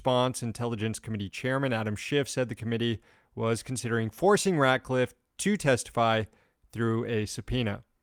response, Intelligence Committee Chairman Adam Schiff said the committee was considering forcing Ratcliffe to testify through a subpoena.